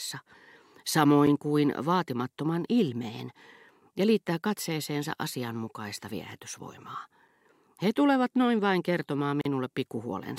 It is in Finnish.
samoin kuin vaatimattoman ilmeen, ja liittää katseeseensa asianmukaista viehätysvoimaa. He tulevat noin vain kertomaan minulle pikkuhuolensa,